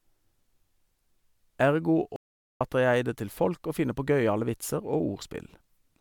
Ergo overlater jeg det til folk å finne på gøyale vitser og ordspill.